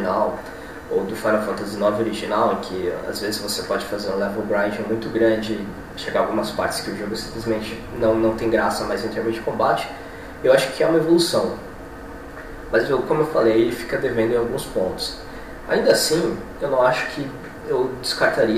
original, ou do Final Fantasy IX original, em que às vezes você pode fazer um level grind muito grande e chegar a algumas partes que o jogo simplesmente não, não tem graça, mas em termos de combate, eu acho que é uma evolução. Mas eu, como eu falei, ele fica devendo em alguns pontos. Ainda assim, eu não acho que eu descartaria